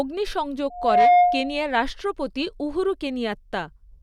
অগ্নিসংযোগ করেন কেনিয়ার রাষ্ট্রপতি উহুরু কেনিয়াত্তা।